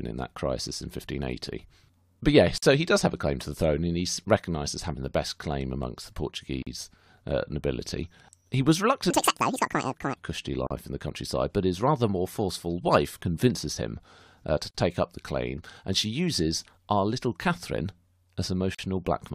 in that crisis in 1580 but yeah, so he does have a claim to the throne, and he's recognised as having the best claim amongst the Portuguese uh, nobility. He was reluctant to accept, though. He's got quite a quiet, cushy life in the countryside, but his rather more forceful wife convinces him uh, to take up the claim, and she uses our little Catherine as emotional blackmail.